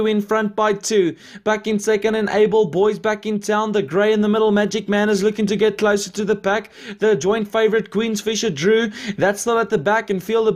in front by two. Back in second, Enable. Boys back in town. The grey in the middle. Magic Man is looking to get closer to the pack. The joint favourite Queens Fisher Drew. That's not at the back and Feel the